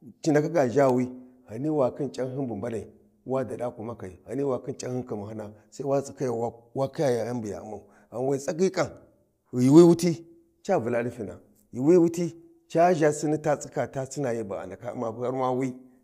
ci ndaka ga zha wi Ghani wa khin c’anyhin bu mbanai wa dada kumakai Ghani wa khin c’anhyin khimahyina sai wa tsikhiyan wa khiya yani buy a umman ghai we tsaghi kan yauuwi wuti ca vula nifina yuuwi wuti zha sinni ta tsiga ta sina yani